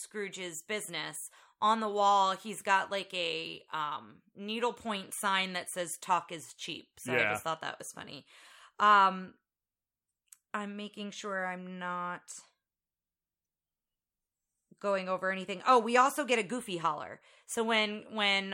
Scrooge's business, on the wall he's got like a um, needlepoint sign that says "Talk is cheap." So yeah. I just thought that was funny. Um, I'm making sure I'm not going over anything. Oh, we also get a goofy holler. So when when